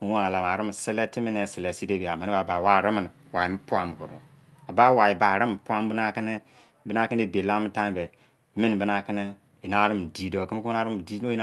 mu wan lade bia arimini sele timi sele timi ne sele timi sele timi ne sele sin de bia amini ba wai arimine pua mo be do a ba wai be ari mini pua mobbona ki ni bona kini ebee la mini tain be emini bona kini wni ani dido kimi kimi mini ari mini di timi eni